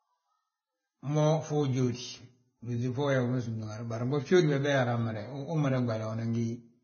Mo wo jóodi, blúŧi fo uyaa wi ma súmti Haala, bon bari bjóodi be, be halaa mmada, umada ɓala unan gí,